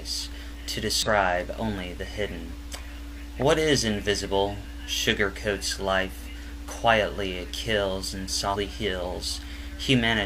to describe only the hidden. What is invisible? Sugarcoats life Quietly it kills and softly heals. Humanity